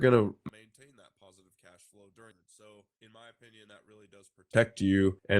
going to maintain that positive cash flow during downturn. So, in my opinion, that really does protect you. And